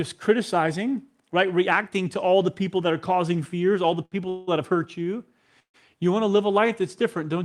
just criticizing, right? Reacting to all the people that are causing fears, all the people that have hurt you. You want to live a life that's different, don't